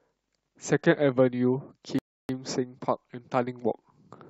Second Avenue Kim Seng Park and Tanglin Walk